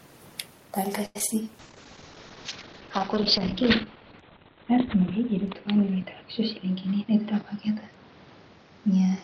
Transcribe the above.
talkazii aakore shaake ngaz lazima peigerii ltungani loitalakisho silinkini naa itodua paaku iata inia